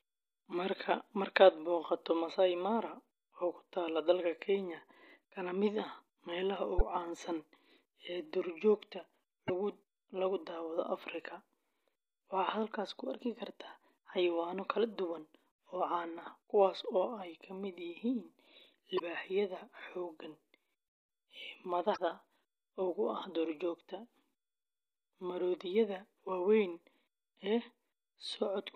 Markaad booqato Maasai Mara, oo ku taalla dalka Kenya kana mid ah meelaha caansan ee duurjoogta lagu daawado Afrika, waxaad halkaas ku arki kartaa xayawaanno kala duwan oo caan ah, kuwaas oo ay ka mid yihiin libaaxyada xooggan ee madaxda uga ah duurjoogta, maroodiyada waaweyn ee socodkooda